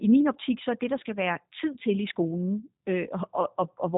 i min optik, så er det, der skal være tid til i skolen, øh, og, og, og